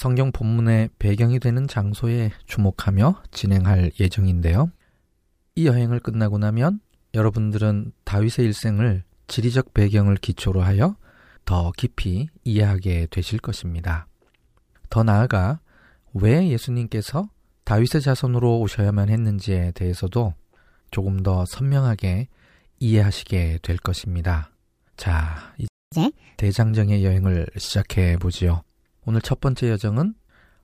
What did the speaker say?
성경 본문의 배경이 되는 장소에 주목하며 진행할 예정인데요. 이 여행을 끝나고 나면 여러분들은 다윗의 일생을 지리적 배경을 기초로 하여 더 깊이 이해하게 되실 것입니다. 더 나아가 왜 예수님께서 다윗의 자손으로 오셔야만 했는지에 대해서도 조금 더 선명하게 이해하시게 될 것입니다. 자, 이제 대장정의 여행을 시작해 보지요. 오늘 첫 번째 여정은